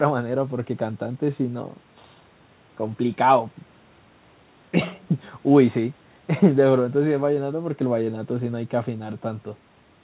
manera porque cantante si no, complicado. Uy, sí. De pronto sí es vallenato porque el vallenato sí no hay que afinar tanto.